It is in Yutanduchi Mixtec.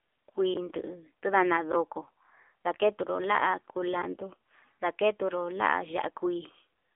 kuinduu tundana ndoko ndaketuru la'a kulandu laketunru la'a ya'á kuii